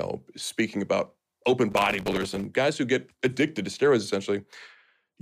know, speaking about open bodybuilders and guys who get addicted to steroids essentially,